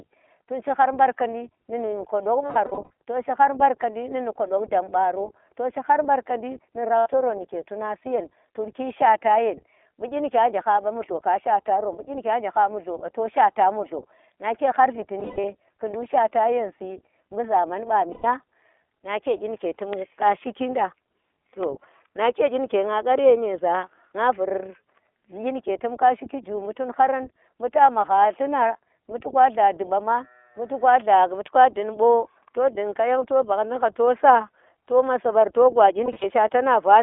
tuh shi har mbarkandi ni ni kodogh baro, to shi har mbarkandi ni ndi kodogh dam ɓaro tuh shi har mbarkandi ndi rapto ndike tu na siyen, tuu ki shaata yen bu kyi nikya nje ha ba nullho ka shaatarom bu kyi nikya je baba, mullho ka shaata mullho. Na har viti ike ku nduk shaata yen si bu zaman bamu nang nake kyi ni ke tum ka shiki nda to nake kyi nike kyi nike nga ghar ye nyiza nga var kyi ike tum ka shiki zhu bu tuu haram buta mhahha llua, bu toka lla dubama, bu toka dug bo, to dug kaya to bah ihha to sa, to masa bar to gwa kyi ike ki shwata va